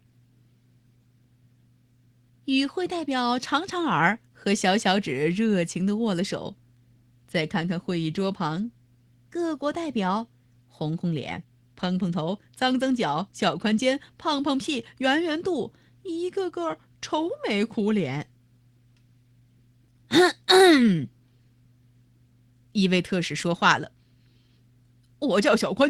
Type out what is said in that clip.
与会代表长长耳和小小指热情地握了手，再看看会议桌旁，各国代表红红脸、蓬蓬头、脏脏脚、小宽肩、胖胖屁、圆圆肚，一个个愁眉苦脸。一位特使说话了：“我叫小宽